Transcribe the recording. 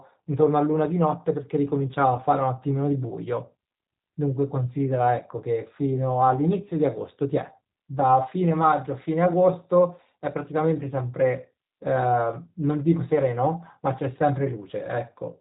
intorno a luna di notte perché ricominciava a fare un attimino di buio. Dunque considera, ecco, che fino all'inizio di agosto, ti è, da fine maggio a fine agosto è praticamente sempre eh, non dico sereno, ma c'è sempre luce, ecco.